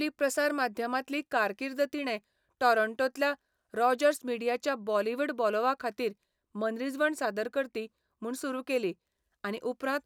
प्रसारमाध्यमांतली कारकीर्द तिणे टोरोण्टोंतल्या रॉजर्स मिडियाच्या बॉलिवूड बोलोव्हाखातीर मनरिजवण सादरकर्ती म्हूण सुरू केली, आनी उपरांत